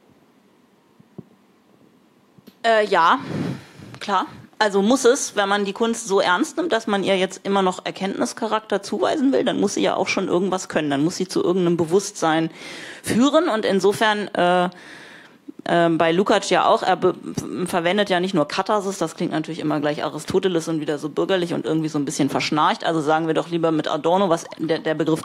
Äh, ja, klar also muss es, wenn man die Kunst so ernst nimmt, dass man ihr jetzt immer noch Erkenntnischarakter zuweisen will, dann muss sie ja auch schon irgendwas können. Dann muss sie zu irgendeinem Bewusstsein führen. Und insofern äh, ähm, bei Lukacs ja auch, er verwendet ja nicht nur Katharsis, das klingt natürlich immer gleich Aristoteles und wieder so bürgerlich und irgendwie so ein bisschen verschnarcht. Also sagen wir doch lieber mit Adorno, was der, der Begriff